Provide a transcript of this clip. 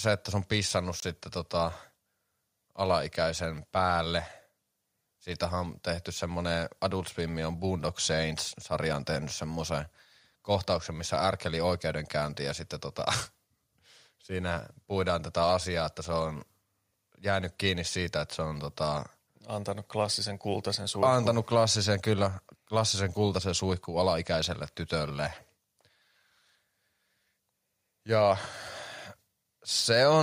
se, että se on pissannut sitten tota alaikäisen päälle. Siitä on tehty semmoinen Adult Swim on Boondock Saints-sarjaan tehnyt semmoisen kohtauksen, missä Ärkeli oikeudenkäynti ja sitten tota, siinä puidaan tätä asiaa, että se on jäänyt kiinni siitä, että se on tota, Antanut klassisen kultaisen suihku antanut klassisen, kyllä, klassisen kultaisen suihku alaikäiselle tytölle. Ja se